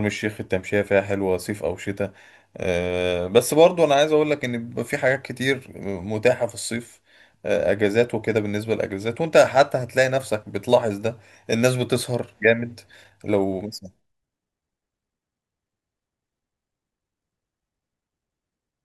الشيخ التمشية فيها حلوة صيف أو شتاء آه، بس برضو أنا عايز أقول لك إن بيبقى في حاجات كتير متاحة في الصيف آه، أجازات وكده بالنسبة للأجازات وأنت حتى هتلاقي نفسك بتلاحظ ده الناس بتسهر جامد لو مثلا